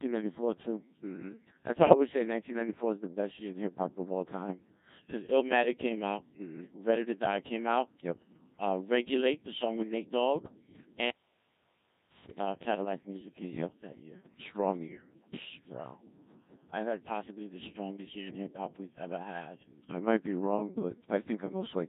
1994 yeah. too. Mm-hmm. That's why I always say 1994 is the best year in hip hop of all time, because Illmatic came out, mm-hmm. Ready to Die came out. Yep uh, Regulate, the song with Nate Dogg, and uh, Cadillac Music came yep. out that year. Strong year. Psh, bro. I think possibly the strongest year in hip hop we've ever had. I might be wrong, but I think I most